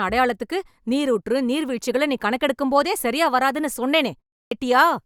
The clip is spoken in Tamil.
அடையாளத்துக்கு, நீரூற்று, நீர் வீழ்ச்சிகளை நீ கணக்கெடுக்கும்போதே, சரியா வராதுன்னு சொன்னேனே.. கேட்டியா...